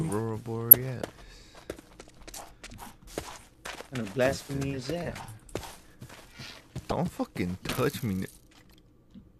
the aurora borealis. And kind of blasphemy is that? Don't fucking touch me.